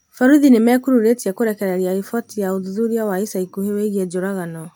Borithi nĩ mekururĩtie kũrekereria riboti ya ũthuthuria wa ica ikuhĩ wigiĩ njũragano